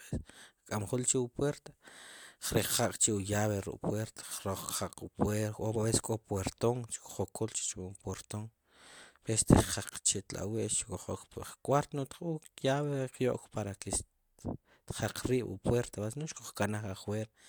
kkämjul chi wu puert qjaq chi wu llave ruk' wu puet jroq tjaq wu puet koves ko pueton xkujokul k'chi chu wu porton aves tjeq k'chi tlawi xkujok pukuat pero llave xqyok rech tjeqrib' wu puet si no xkujkanaj afuer